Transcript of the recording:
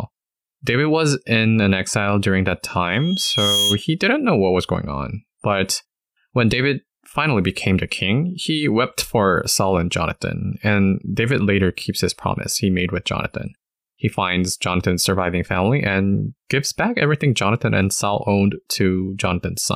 David was in an exile during that time, so he didn't know what was going on. But when David finally became the king, he wept for Saul and Jonathan, and David later keeps his promise he made with Jonathan. He finds Jonathan's surviving family and gives back everything Jonathan and Saul owned to Jonathan's son.